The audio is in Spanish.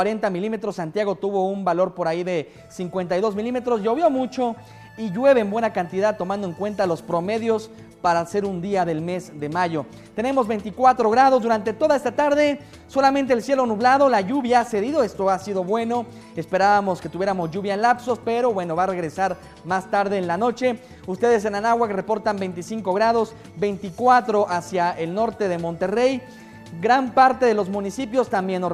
40 milímetros. Santiago tuvo un valor por ahí de 52 milímetros. Llovió mucho y llueve en buena cantidad tomando en cuenta los promedios para ser un día del mes de mayo. Tenemos 24 grados durante toda esta tarde, solamente el cielo nublado, la lluvia ha cedido, esto ha sido bueno, esperábamos que tuviéramos lluvia en lapsos, pero bueno, va a regresar más tarde en la noche. Ustedes en Anáhuac reportan 25 grados, 24 hacia el norte de Monterrey. Gran parte de los municipios también nos